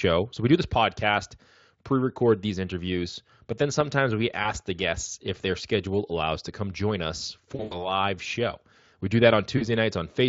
show. So we do this podcast, pre record these interviews. But then sometimes we ask the guests if their schedule allows to come join us for a live show. We do that on Tuesday nights on